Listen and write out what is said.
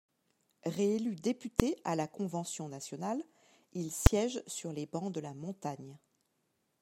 Réélu député à la Convention nationale, il siège sur les bancs de la Montagne.